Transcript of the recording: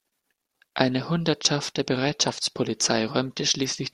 Eine Hundertschaft der Bereitschaftspolizei räumte schließlich die